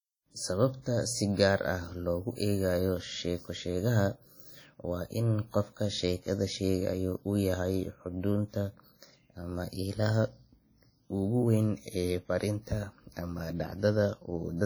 Sababta si gaar ah loogu eegayo sheeko-sheegaha waa in qofka sheekada sheegaya uu yahay xudunta ama ilaha ugu weyn ee fariinta ama dhacdada uu